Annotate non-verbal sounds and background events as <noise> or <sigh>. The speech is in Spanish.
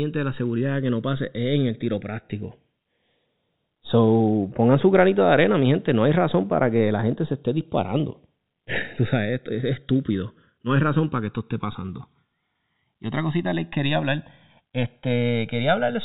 de la seguridad que no pase es en el tiro práctico. So, pongan su granito de arena, mi gente. No hay razón para que la gente se esté disparando. <laughs> Tú sabes, esto es estúpido. No hay razón para que esto esté pasando. Y otra cosita les quería hablar. Este, quería hablarles